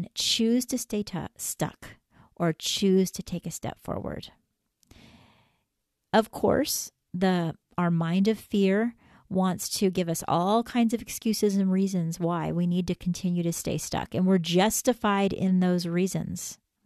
choose to stay t- stuck or choose to take a step forward. Of course, the our mind of fear wants to give us all kinds of excuses and reasons why we need to continue to stay stuck and we're justified in those reasons.